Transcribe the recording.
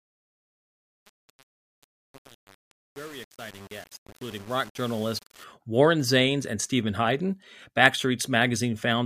episodes. We've also been recently joined by some very exciting guests, including rock journalist Warren Zanes and Steven Hyden, Backstreet's magazine founder